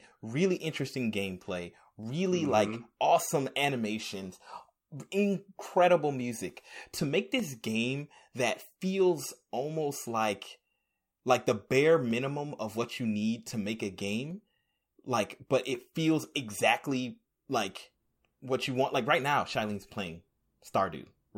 really interesting gameplay, really mm-hmm. like awesome animations, incredible music. To make this game that feels almost like like the bare minimum of what you need to make a game, like but it feels exactly like what you want. Like right now, Shailene's playing Stardew,